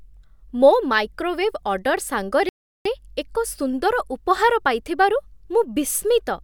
ମୋ microwave order ସାଙ୍ଗରେ ଏକ ସୁନ୍ଦର ଉପହାର ପାଇଥିବାରୁ ମୁଁ ବିସ୍ମିତ।